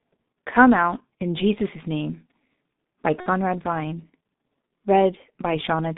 Come Out in Jesus' Name by Conrad Vine. Read by Shauna